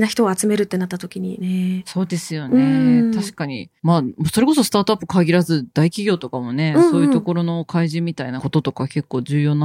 な人を集めるってなった時にね。そうですよね。うん、確かに。まあそれこそスタートアップ限らず大企業とかもね、うんうん、そういうところの開示みたいなこととか結構重要にな